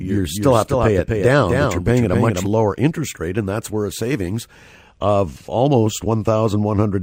You you still have to pay it down, but you're paying at a much lower interest rate, and that's where a savings of almost one thousand one hundred